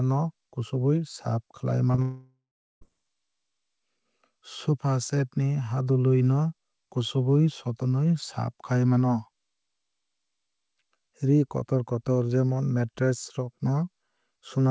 no kusubui saaf khlai mano. Sofa set ni hadwlwui no kusubui sotonwui saaf khai o. Ree kotor kotor jemon matress rok no